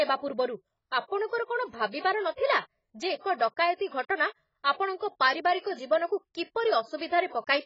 ନେବା ପୂର୍ବରୁ, ଆପଣଙ୍କର କ'ଣ ଭାବିବାର ନଥିଲା ଯେ ଏକ ଡକାୟତି ଘଟଣା ଆପଣଙ୍କ ପାରିବାରିକ ଜୀବନକୁ କିପରି ଅସୁବିଧାରେ ପକାଇପାରେ?